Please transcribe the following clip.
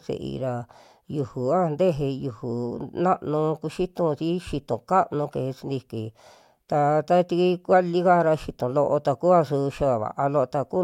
se'ei ra, yuju ñaja teje yuju na'nu kuxituri, xitu kanuu keje sintiki taa tati kualika ra xitu loo ta ku'a su xaa, vaa loo ta kuni